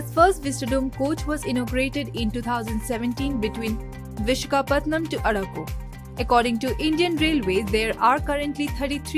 first Dome coach was inaugurated in 2017 between Visakhapatnam to Araku. According to Indian Railways, there are currently 33